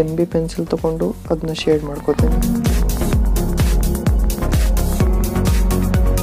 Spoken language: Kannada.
ಟೆಂಬಿ ಪೆನ್ಸಿಲ್ ತೊಗೊಂಡು ಅದನ್ನ ಶೇಡ್ ಮಾಡ್ಕೋತೀನಿ